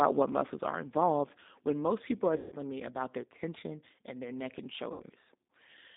what muscles are involved when most people are telling me about their tension and their neck and shoulders.